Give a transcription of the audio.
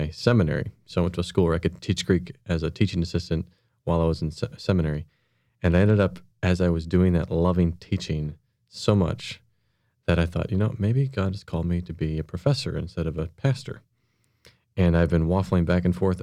seminary. So I went to a school where I could teach Greek as a teaching assistant while I was in se- seminary. And I ended up, as I was doing that, loving teaching so much that I thought, you know, maybe God has called me to be a professor instead of a pastor. And I've been waffling back and forth